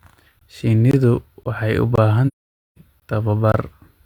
Shinnidu waxay u baahan tababar.